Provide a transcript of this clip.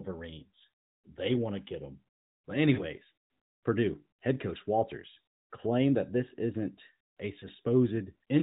Wolverines. They want to get them. But, anyways, Purdue head coach Walters claimed that this isn't a supposed